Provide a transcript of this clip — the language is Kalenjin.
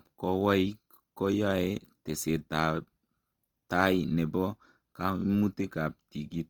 kowoik ko yae tesetab tai nebo kaimutikab tikitik